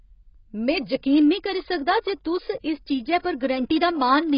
में जकीन निं करी सकदा जे तुस इस चीजै पर गरैंटी दा मान